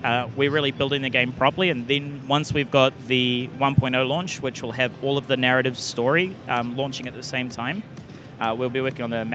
uh, we're really building the game properly. And then once we've got the 1.0 launch, which will have all of the narrative story um, launching at the same time, uh, we'll be working on the Mac